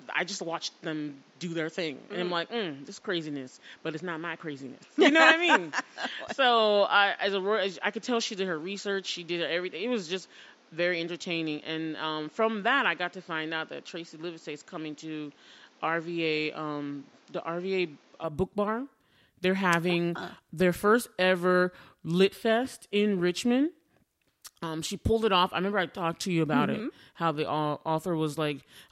I just watch them do their thing, and I'm mm. like, mm, this craziness, but it's not my craziness. You know what I mean? so, I, as I could tell she did her research. She did everything. It was just very entertaining. And um, from that, I got to find out that Tracey Livesay is coming to RVA, um, the RVA uh, Book Bar. They're having uh-uh. their first ever Lit Fest in Richmond um, she pulled it off. I remember I talked to you about mm-hmm. it. How the uh, author was like,